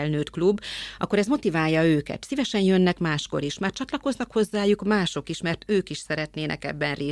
felnőtt klub, akkor ez motiválja őket. Szívesen jönnek máskor is, mert csatlakoznak hozzájuk mások is, mert ők is szeretnének ebben részt